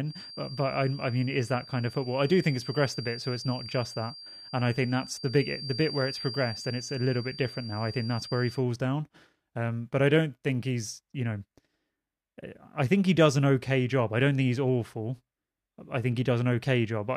win. But, but I, I mean, it is that kind of football. I do think it's progressed a bit, so it's not just that. And I think that's the big the bit where it's progressed, and it's a little bit different now. I think that's where he falls down. Um, but I don't think he's you know, I think he does an okay job. I don't think he's awful. I think he does an okay job. But